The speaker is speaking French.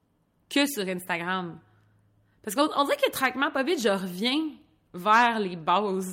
que sur Instagram. Parce qu'on dirait que traquement pas vite, je reviens vers les bases